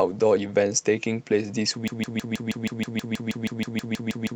outdoor events taking place this